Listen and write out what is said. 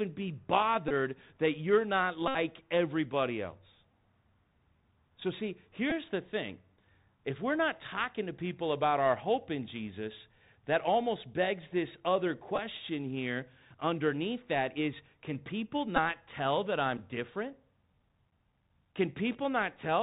be bothered that you're not like everybody else. So, see, here's the thing if we're not talking to people about our hope in Jesus, that almost begs this other question here underneath that is can people not tell that I'm different? Can people not tell